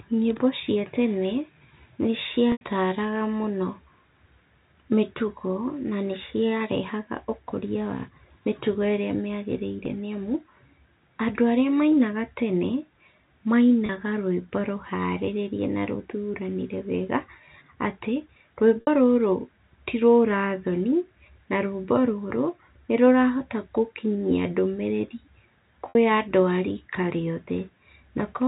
Nyĩmbo cia tene nĩciataraga mũno mĩtugo na nĩciarehaga ũkũria wa mĩtugo ĩrĩa yagĩrĩire nĩamu andũ aria mainaga tene mainaga rwĩmbo rũharĩrĩrie na rũthũranire wega atĩ rwĩmbo rũrũ ti urathoni na rwĩmbo rũrũ nĩ rũrahota gũkinyia ndũmĩriri kwĩ andũ a rika rĩothe, na